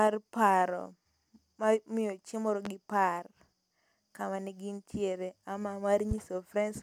mar paro mar miyo chieng moro gipar kama ne gintie ama mar nyiso friends